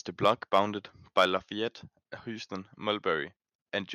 the block bounded by Lafayette, Houston, Mulberry and